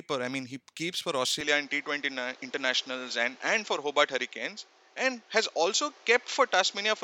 keeper. I mean, he keeps for Australia in T20 internationals and, and for Hobart Hurricanes, and has also kept for Tasmania for